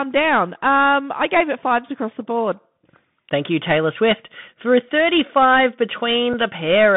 down. Um, I gave it fives across the board. Thank you, Taylor Swift, for a 35 between the pair